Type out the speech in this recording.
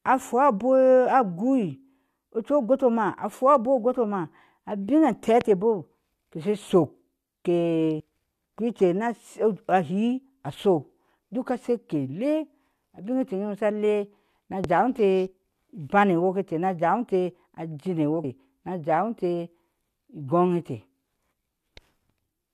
a fui abuu agui ocu ogotoma, afui abuagotomai abin antech te shek ke kpea chir ahii ashuk duk ke sheii ke le abin ete nyom ateri na hewi inte ibaŋ awukete na jeweta ajin e woketa na jewi inteh ingooŋ inteh